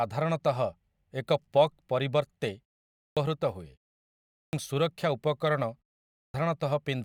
ସାଧାରଣତଃ ଏକ ପକ୍ ପରିବର୍ତ୍ତେ ବ୍ୟବହୃତ ହୁଏ, ସୁରକ୍ଷା ଉପକରଣ ସାଧାରଣତଃ